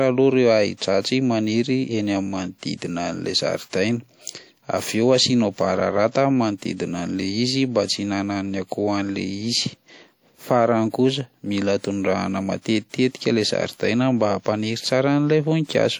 aloha ireo ahi-dratsy maniry eny amin'ny manodidina an'ilay zaridaina, avy eo asianao bararata manodidina an'ilay izy mba tsy hihinanan'ny akoho an'ilay izy; farany kosa mila tondrahana matetitetika lay zaridaina mba hampaniry tsara an'ilay voninkazo.